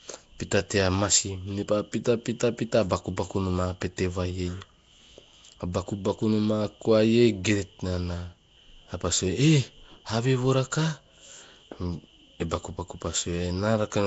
tea masi, na pita pita pita pita bakubaku noma pete vai ei, a bakubaku noma kooi ei gereta ana na pa sue "eh havevo rakaha?" E bakubaku pa sue "nana rake